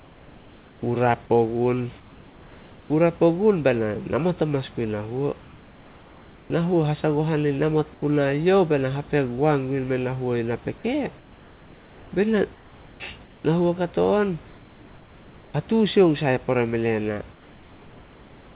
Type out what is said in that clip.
Kurap ogun- Kurap ogun be na namot amanas gun na huo. Na huo hasagohan i namot punai youh, be na hapu goa gu mei na huo na peke, be na huo kato on, hatusioung sai pore e ne na.